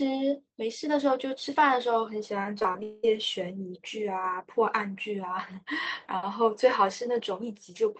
没事的时候，就吃饭的时候，很喜欢找那些悬疑剧啊、破案剧啊，然后最好是那种一集就